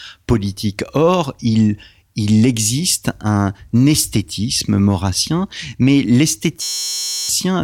politique. Or, il, il existe un esthétisme morassien, mais l'esthétisme morassien